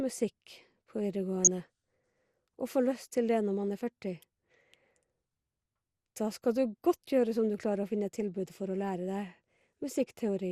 musikk på videregående, og får lyst til det når man er førti, da skal det godt gjøres om du klarer å finne et tilbud for å lære deg musikkteori